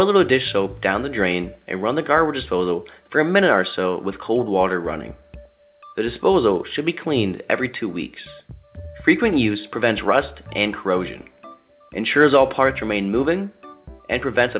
a little dish soap down the drain and run the garbage disposal for a minute or so with cold water running. The disposal should be cleaned every two weeks. Frequent use prevents rust and corrosion, ensures all parts remain moving, and prevents